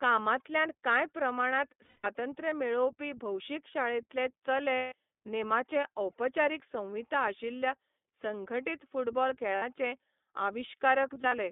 कामांतल्यान कांय प्रमाणांत स्वातंत्र्य मेळोवपी भौशीक शाळेंतले चले नेमाचे औपचारीक संहिता आशिल्ल्या संघटीत फुटबॉल खेळांचे आविश्कारक जाले.